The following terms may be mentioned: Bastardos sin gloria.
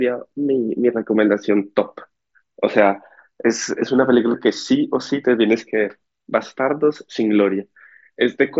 sería mi, mi recomendación top. O sea, es, es una película que sí o sí te tienes que ver. Bastardos sin Gloria. Es de